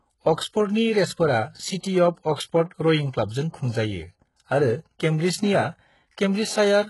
अक्सफ'र्डनि रेसफोरा city of Oxford रयिं क्लाबजों खुंजायो आरो केम्ब्रिजनिया केम्ब्रिजशायार